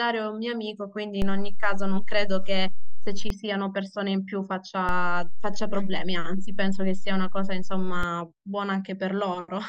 è un mio amico, quindi in ogni caso non credo che se ci siano persone in più faccia, faccia problemi, anzi penso che sia una cosa insomma buona anche per loro,